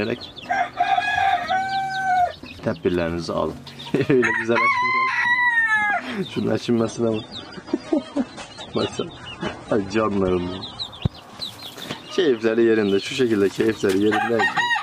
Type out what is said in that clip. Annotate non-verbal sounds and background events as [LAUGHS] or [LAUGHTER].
tedbirlerinizi alın. [LAUGHS] Öyle güzel açmıyor. Şunun açılmasına mı? Maşallah. Ay canlarım. Keyifleri yerinde. Şu şekilde keyifleri yerinde.